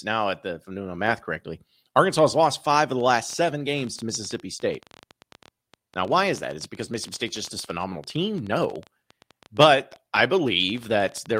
now at the, if I'm doing my math correctly, Arkansas has lost five of the last seven games to Mississippi State. Now, why is that? Is it because Mississippi State's just this phenomenal team? No. But I believe that there